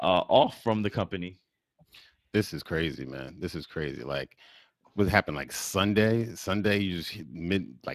uh, off from the company. This is crazy, man. This is crazy. Like what happened like Sunday. Sunday, you just mid like